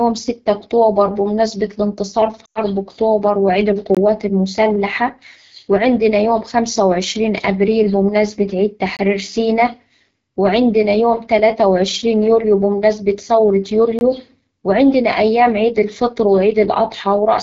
يوم ستة أكتوبر بمناسبة الانتصار في حرب أكتوبر وعيد القوات المسلحة، وعندنا يوم خمسة وعشرين أبريل بمناسبة عيد تحرير سينا، وعندنا يوم تلاتة وعشرين يوليو بمناسبة ثورة يوليو وعندنا أيام عيد الفطر وعيد الأضحى ورأس